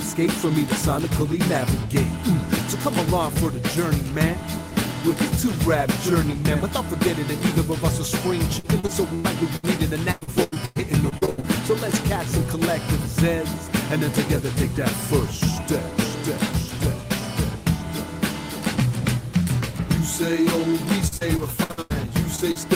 landscapes for me to sonically navigate. Mm. So come along for the journey attorney, man. We're his two rap journey, man. forget forgetting And neither of us are spring chickens, and so we like likely be needing a nap before we be hitting the road. So let's catch some collective Zeds, and then together take that first step, step, step, step, step. You say old, oh, we say refined say stale,